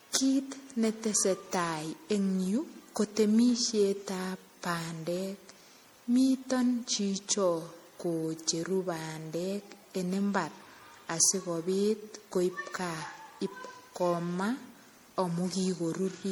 Kiit netesetai eng yu ko temishet ap bandek moton chicho kocheru bandek en imbar asikobit koib kaa ip komaa amu kiko rurio.